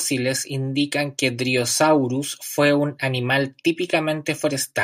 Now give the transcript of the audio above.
fósiles indican que "Dryosaurus" fue un animal típicamente forestal.